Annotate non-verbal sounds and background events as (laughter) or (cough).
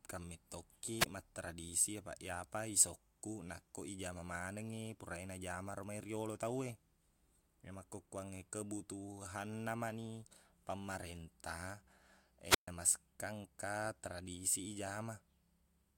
mettokkiq mattradisi, apaq iyapa isokkuq nakko ijama manengngi pura e najama romaei riyolo tauwe. Iye makkukkuangnge, kebutuhangna mani pammarenta (hesitation) namasekkang engka tradisi ijama.